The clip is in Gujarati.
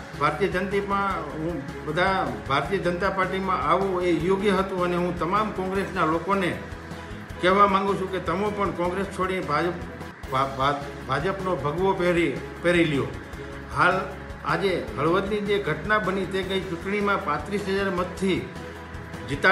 ભારતીય જનતામાં હું બધા ભારતીય જનતા પાર્ટીમાં આવું એ યોગ્ય હતું અને હું તમામ કોંગ્રેસના લોકોને કહેવા માંગુ છું કે તમે પણ કોંગ્રેસ છોડી ભાજપ ભાજપનો ભગવો પહેરી પહેરી લ્યો હાલ આજે હળવદની જે ઘટના બની તે કંઈ ચૂંટણીમાં પાંત્રીસ હજાર મતથી જીતાડેલ